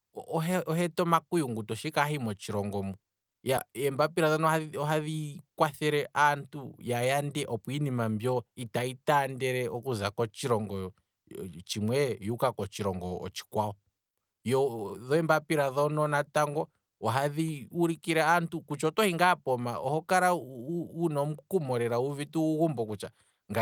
oheeta omaku yunguto shiike ahi motshilongo mo, eembapila ohadhi kwathele opo aantu ya yande iinima mbyono oku taandela okuza kotshilongo tshimwe dhuuka kotshilongo otshikwawo, dho eembapila dhono ohadhi kwathele aantu kutya otohi ngaa pooma, oho kala wuna omukumo lela wuuvite uugumbo kutya ngaye